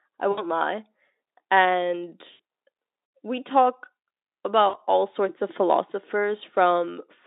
I won't lie. And we talk about all sorts of philosophers from